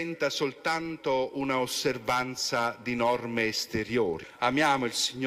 diventa soltanto una osservanza di norme esteriori. Amiamo il